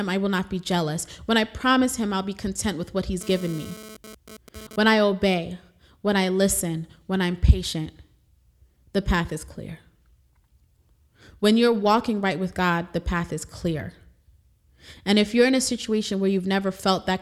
Him I will not be jealous, when I promise Him I'll be content with what He's given me, when I obey, when I listen, when I'm patient, the path is clear. When you're walking right with God, the path is clear. And if you're in a situation where you've never felt that